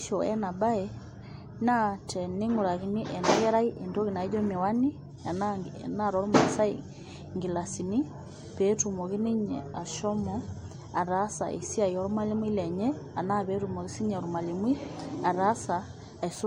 eena baye, naa teneing'urakini enkerai entoki naaijo miwani, enaa tormaasae inkilasini peyie etumoki ninye ashomo ataasa esiai ormualimui lenye, enaa peyie etumoki sininye ormualimui aisuma